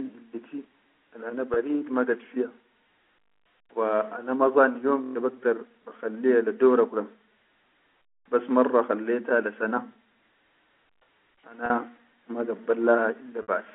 hilliti al ana barid magat fiya wa ana ma zan yom bagdar ba halliya le dora kula, bas marra halleta le sana ana gabbal le ha illa baʼad